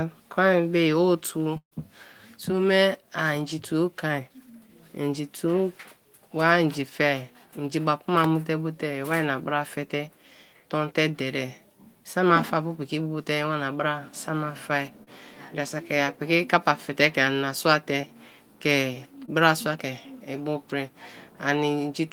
kon be ye o tuo, tuo me a inji tuo ken inji tuo wa inji fe; inji ba-apu ma mu te bo te wa bra fe te ton te derie, sama fe bu piki wana bra sa ma fe; jaa saki apiki kappa fe te ke ani suate ke brasua ke ibu prin, ani inji